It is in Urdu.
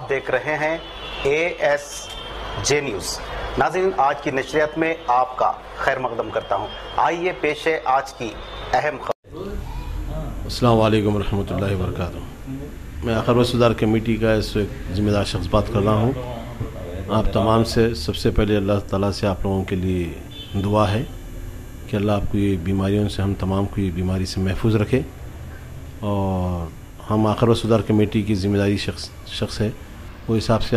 دیکھ رہے ہیں اے ایس جے نیوز ناظرین آج کی نشریات میں آپ کا خیر مقدم کرتا ہوں آئیے پیش ہے آج کی اہم خبر السلام علیکم ورحمۃ اللہ وبرکاتہ میں اخرو سدار کمیٹی کا اس وقت ذمہ دار شخص بات کر رہا ہوں آپ تمام سے سب سے پہلے اللہ تعالیٰ سے آپ لوگوں کے لیے دعا ہے کہ اللہ آپ کو یہ بیماریوں سے ہم تمام کو یہ بیماری سے محفوظ رکھے اور ہم آخر و سدھار کمیٹی کی ذمہ داری شخص شخص ہے وہ حساب سے